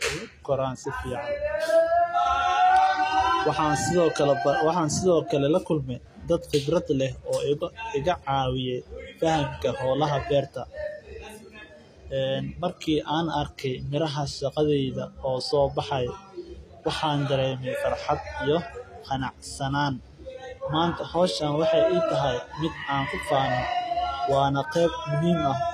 ay Koran si fiican. Waxaan sidoo kale bar. Waxaan sidoo kale la kulmay dad khibrad leh oo iga caawiyay fahamka hawlaha beerta. En markii aan arkay miraha shaqadayda oo soo baxay, waxaan dareemi farxad iyo qancanaan. Maanta hooshaan waxa ay tahay mid an u faafan. Waana qeyb muhiim ah